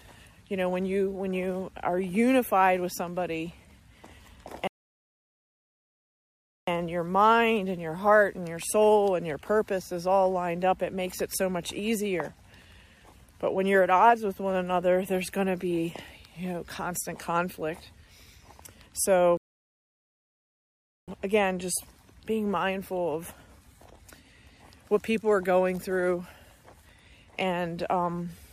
you know, when you when you are unified with somebody and your mind and your heart and your soul and your purpose is all lined up, it makes it so much easier but when you're at odds with one another, there's going to be, you know, constant conflict. So again, just being mindful of what people are going through and um,